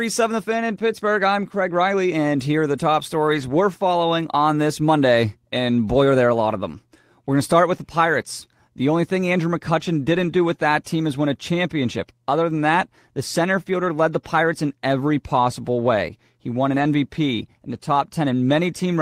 The Fan in Pittsburgh. I'm Craig Riley, and here are the top stories we're following on this Monday, and boy, are there a lot of them. We're going to start with the Pirates. The only thing Andrew McCutchen didn't do with that team is win a championship. Other than that, the center fielder led the Pirates in every possible way. He won an MVP and the top 10 in many team